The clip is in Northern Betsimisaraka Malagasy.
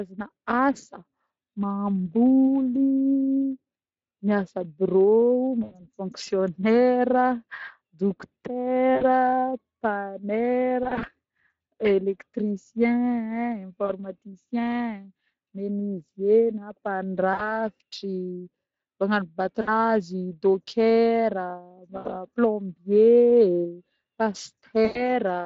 Karazagna asa: mamboly, miasa bureau, magnano fonktionera, dokotera, mpanera, électricien, informaticien, menuisier na mpandrafitry, magnano batilazy, dôkera, m-plombier, pasitera.